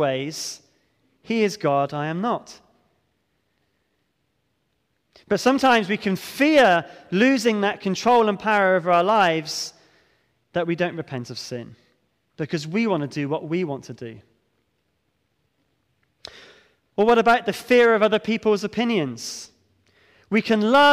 ways, he is God, I am not. But sometimes we can fear losing that control and power over our lives that we don't repent of sin because we want to do what we want to do. Or what about the fear of other people's opinions? We can love